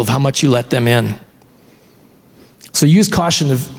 of how much you let them in. So use caution of